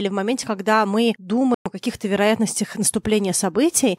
или в моменте, когда мы думаем о каких-то вероятностях наступления событий,